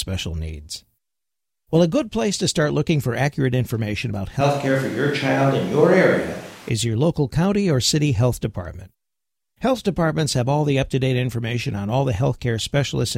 special needs? Well, a good place to start looking for accurate information about health care for your child in your area is your local county or city health department. Health departments have all the up to date information on all the healthcare specialists